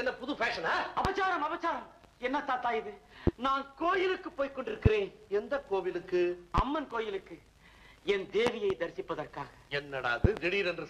என்ன புது ஃபேஷனா அபச்சாரம் அபச்சாரம் என்ன தாத்தா இது நான் கோயிலுக்கு போய் கொண்டிருக்கிறேன் எந்த கோவிலுக்கு அம்மன் கோயிலுக்கு என் தேவியை தரிசிப்பதற்காக என்னடாது திடீரென்று